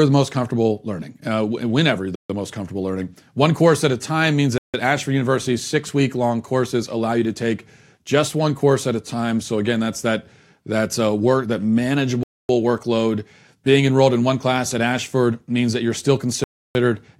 the most comfortable learning, uh, whenever you're the most comfortable learning. One course at a time means that Ashford University's six week long courses allow you to take just one course at a time. So again, that's that that's a uh, work that manageable workload. Being enrolled in one class at Ashford means that you're still considered